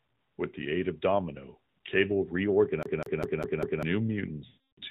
With the aid of Domino, Cable reorganized New Mutants into